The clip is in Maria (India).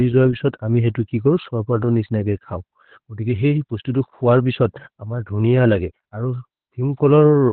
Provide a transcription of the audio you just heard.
जो बिश्वत् अमि हेतु कि करो। सर्पद निश्ने के खओ बोते के हेइ पुस्तु तु खुअर् बिश्वत् अमर्। धुनिअ लगे अरो फिम्कोलोर्